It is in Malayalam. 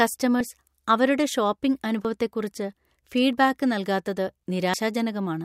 കസ്റ്റമേഴ്സ് അവരുടെ ഷോപ്പിംഗ് അനുഭവത്തെക്കുറിച്ച് ഫീഡ്ബാക്ക് നൽകാത്തത് നിരാശാജനകമാണ്.